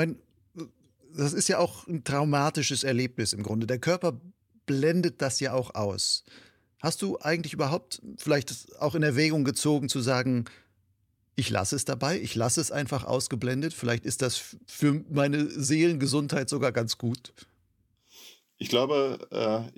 meine, das ist ja auch ein traumatisches Erlebnis im Grunde. Der Körper blendet das ja auch aus. Hast du eigentlich überhaupt vielleicht auch in Erwägung gezogen zu sagen, ich lasse es dabei, ich lasse es einfach ausgeblendet, vielleicht ist das für meine Seelengesundheit sogar ganz gut? ich glaube, äh,